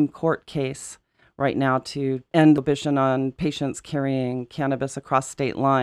Court case right now to end prohibition on patients carrying cannabis across state lines.